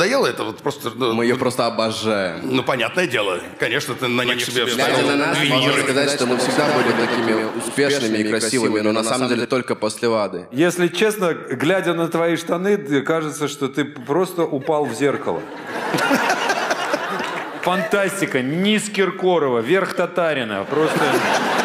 надоело это? Вот просто, ну, Мы ее просто обожаем. Ну, понятное дело. Конечно, ты на них себе вставил Глядя на нас, виниры. можно сказать, что мы всегда были такими успешными и красивыми, но на самом деле только после вады. Если честно, глядя на твои штаны, кажется, что ты просто упал в зеркало. Фантастика. Низ Киркорова, верх Татарина. Просто